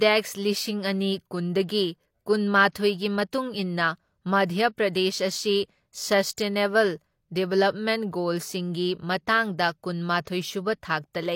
index ꯂꯤꯁꯤꯡ ꯑꯅꯤ ꯀꯨꯟꯗꯒꯤ ꯀꯨꯟꯃꯥꯊꯣꯢꯒꯤ ꯃꯇꯨꯡ ꯏꯟꯅ ꯃꯙ꯭ꯌ ꯄ꯭ꯔꯗꯦꯁ ꯑꯁꯤ ꯁꯁꯇꯦꯅꯦꯕꯜ ꯗꯤꯚꯦꯂꯞꯃꯦꯟꯠ ꯒꯣꯜꯁꯤꯡꯒꯤ ꯃꯇꯥꯡꯗ ꯀꯨꯟꯃꯥꯊꯣꯢ ꯁꯨꯕ ꯊꯥꯛꯇ